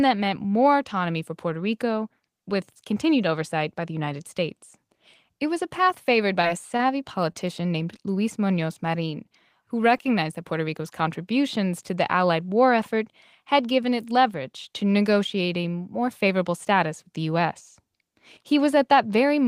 that meant more autonomy for Puerto Rico, with continued oversight by the United States. It was a path favored by a savvy politician named Luis Munoz Marin, who recognized that Puerto Rico's contributions to the Allied war effort had given it leverage to negotiate a more favorable status with the U.S. He was at that very